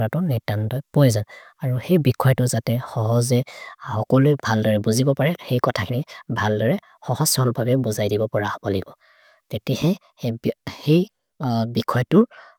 करतु नितन्त पोएजन्। अरो हेइ बिखोय् दु जते ह ह जे, ह ह कोलि भल् दोरे बोजिब परे, हेइ कोथकिनि भल् दोरे, ह ह सोल् भबे बोजैरिब पर ह बोलिगो। तेति हेइ बिखोय् दु